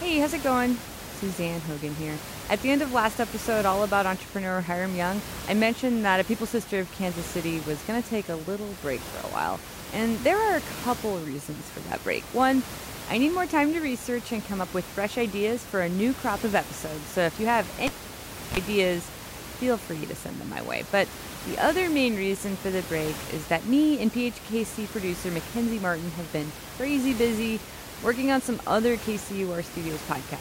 Hey, how's it going? Suzanne Hogan here. At the end of last episode, all about entrepreneur Hiram Young, I mentioned that a People's History of Kansas City was going to take a little break for a while. And there are a couple reasons for that break. One, I need more time to research and come up with fresh ideas for a new crop of episodes. So if you have any ideas, feel free to send them my way. But the other main reason for the break is that me and PHKC producer Mackenzie Martin have been crazy busy working on some other KCUR Studios podcasts,